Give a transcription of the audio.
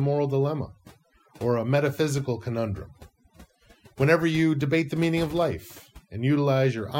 moral dilemma or a metaphysical conundrum, whenever you debate the meaning of life and utilize your